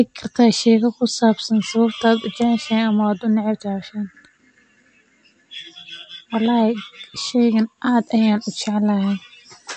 kartaa sheeka ku sabsan sababta aad ujeceshahay ama unecbahay howshan walahi sheygan aad ayaan ujeclahay